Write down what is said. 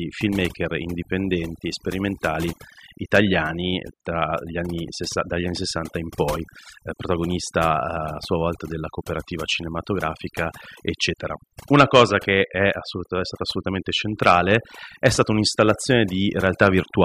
filmmaker indipendenti e sperimentali italiani anni, dagli anni 60 in poi, eh, protagonista eh, a sua volta della cooperativa cinematografica, eccetera. Una cosa che è, assoluta, è stata assolutamente centrale è stata un'installazione di realtà virtuale.